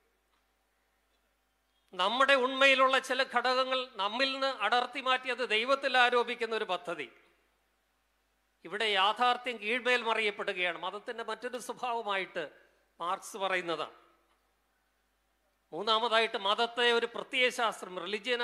നമ്മുടെ ഉണ്മയിലുള്ള ചില ഘടകങ്ങൾ നമ്മിൽ നിന്ന് അടർത്തി മാറ്റിയത് ദൈവത്തിൽ ആരോപിക്കുന്ന ഒരു പദ്ധതി ഇവിടെ യാഥാർത്ഥ്യം കീഴ്മേൽ മറിയപ്പെടുകയാണ് മതത്തിൻ്റെ മറ്റൊരു സ്വഭാവമായിട്ട് മാർക്സ് പറയുന്നതാണ് മൂന്നാമതായിട്ട് മതത്തെ ഒരു പ്രത്യയശാസ്ത്രം റിലിജിയൻ